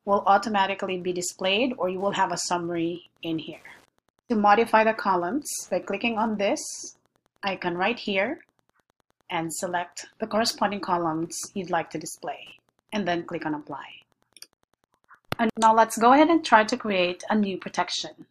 will automatically be displayed or you will have a summary in here. To modify the columns by clicking on this icon right here and select the corresponding columns you'd like to display and then click on apply. And now let's go ahead and try to create a new protection.